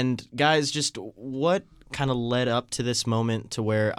And guys, just what kind of led up to this moment to where